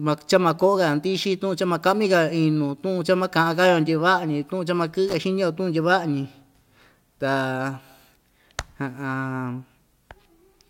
ma cha ma koꞌoka‑yo ndixi tuꞌun cha makaꞌmika‑yo inu tuꞌun cha makaꞌanka‑yo ndyevaꞌa‑ñi tuꞌun cha ma kɨꞌɨ‑ka xiñi‑yo tuꞌun ndyavaꞌa‑ñi ta